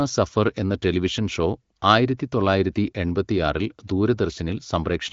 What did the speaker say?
സഫർ എന്ന television show ആയിരത്തി തൊള്ളായിരത്തി എൺപത്തിയാറിൽ ദൂരദർശനിൽ സംപ്രേക്ഷണം